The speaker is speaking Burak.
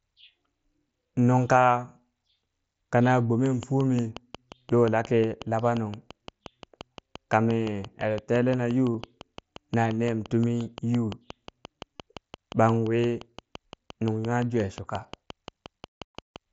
nunka kana gbomem fumi lola kin laɓa nung kami ere telena yu na nem tumin yu ɓan wi nung nwa jwe shuka